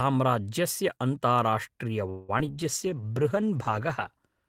साम्राज्यस्य अन्ताराष्ट्रियवाणिज्यस्य बृहन् भागः,